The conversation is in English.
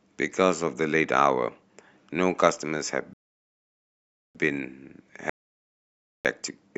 because of the late hour no customers have been had